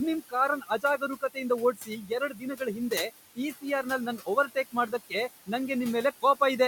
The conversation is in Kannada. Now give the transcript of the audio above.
ನಿಮ್ ಕಾರನ್ ಅಜಾಗರೂಕತೆಯಿಂದ್ ಓಡ್ಸಿ ಎರಡ್ ದಿನಗಳ್ ಹಿಂದೆ ಇ, ಸಿ, ಆರ್, ನಲ್ ನನ್ ಓವರ್ಟೇಕ್ ಮಾಡ್ದಕ್ಕೆ ನಂಗೆ ನಿಮ್ಮೆಲೆ ಕೋಪ ಇದೆ.